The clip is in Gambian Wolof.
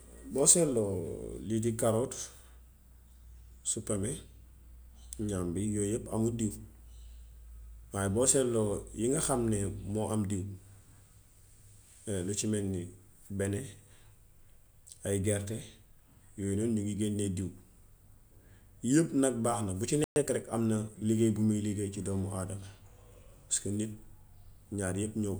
boo seetloo lii di karoot, suppome, ñàmbi, yooy yépp amut diw. Waaye boo seetloo yi nga xam ni moo am diw lu ci mel ne bene, ay gerte, yooyu nag ñu ngi génne diw. Yépp nag baax na, bu ci nekk rekk am na liggéey bu muy liggéey ci doomu aadama paska nit ñaar yépp ñoo